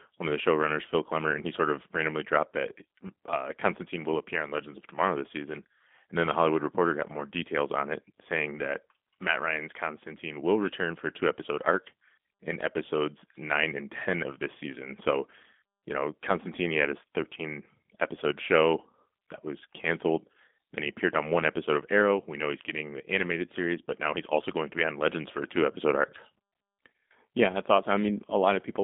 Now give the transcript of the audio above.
one of the showrunners, Phil Klemmer, and he sort of randomly dropped that uh, Constantine will appear on Legends of Tomorrow this season. And then the Hollywood Reporter got more details on it, saying that Matt Ryan's Constantine will return for a two episode arc in episodes 9 and 10 of this season. So, you know, Constantine, he had his 13 episode show that was canceled. Then he appeared on one episode of Arrow. We know he's getting the animated series, but now he's also going to be on Legends for a two episode arc. Yeah, that's awesome. I mean, a lot of people